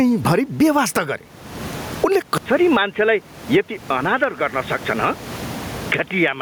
दिनैभरि बेवास्ता गरे। उनले कसरी मान्छेलाई यति अनादर गर्न सक्छन्, हँ? घटिया